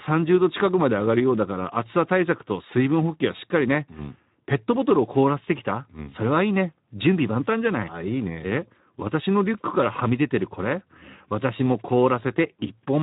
30度近くまで上がるようだから暑さ対策と水分補給はしっかりね、うん、ペットボトルを凍らせてきた、うん、それはいいね準備万端じゃないあいいねえ私のリュックからはみ出てるこれ私も凍らせて一本